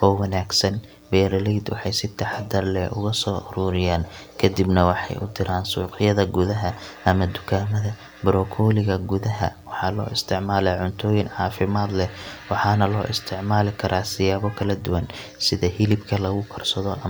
oo wagsan, barlayda waxay sii taxadar lah oga so ururiyan, kadhib nah waxay udiran suqyada guda haa, ama tugamada bargolika guda waxaa loo isticmalah cuntoyin cafimad laah waxa naa loo isticmali, siyaba kala dugan, sidaa kal cotoyinka lagu garsadoh